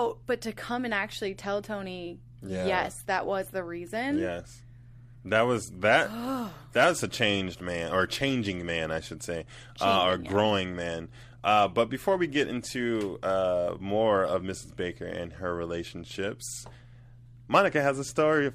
but to come and actually tell Tony, yeah. yes, that was the reason. Yes. That was that. that was a changed man, or changing man, I should say, uh, changing, uh, or yeah. growing man. Uh, but before we get into uh, more of Mrs. Baker and her relationships, Monica has a story